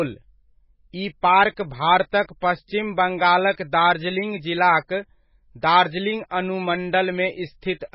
भूगोलः ई पार्क भारतक पश्चिम बंगालक दार्जिलिंग जिलाक दार्जिलिंग अनुमण्डलमे स्थित